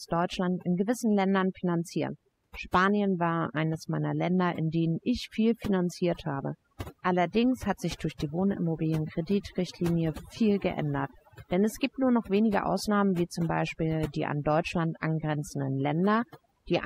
Deutschland in gewissen Ländern finanzieren. Spanien war eines meiner Länder, in denen ich viel finanziert habe. Allerdings hat sich durch die Wohnimmobilienkreditrichtlinie viel geändert, denn es gibt nur noch wenige Ausnahmen, wie zum Beispiel die an Deutschland angrenzenden Länder. Die